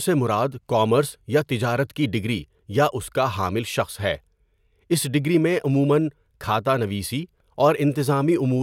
سے مراد کامرس یا تجارت کی ڈگری یا اس کا حامل شخص ہے۔ اس ڈگری میں عموماّ کھاتہ نویسی اور انتظامی امور